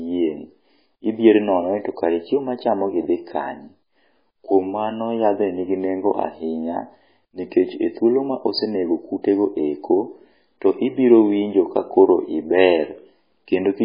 iyieng'. Idhier nono ni to kare chiemo machamo gi dhi kanye. Kuom mano yadhni nigi nengo ahinya, nikech e thuolo ma osenego kutego eko, to ibiro winjo ka koro iber kendo